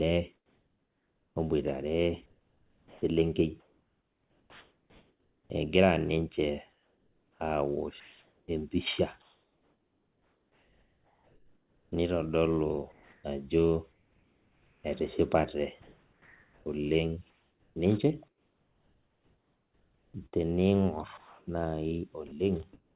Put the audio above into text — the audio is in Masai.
oboitare eseelenkei egira ninche aosh empisha nitodolu ajo etishipate oleng ninche teningor oleng